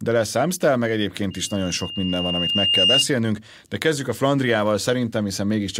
de lesz Amstel, meg egyébként is nagyon sok minden van, amit meg kell beszélnünk. De kezdjük a Flandriával szerintem, hiszen mégiscsak